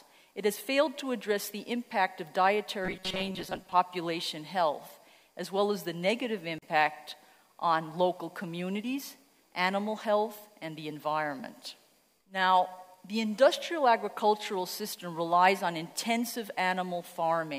it has failed to address the impact of dietary changes on population health, as well as the negative impact on local communities, animal health, and the environment. Now, the industrial agricultural system relies on intensive animal farming,